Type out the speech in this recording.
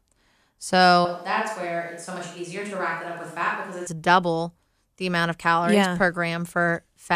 so that's where it's so much easier to rack that up with fat because it's double the amount of calories yeah. per gram for